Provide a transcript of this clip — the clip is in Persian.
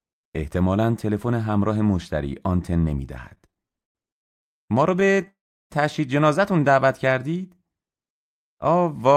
احتمالا تلفن همراه مشتری آنتن نمیدهد ما رو به تشییع جنازتون دعوت کردید آه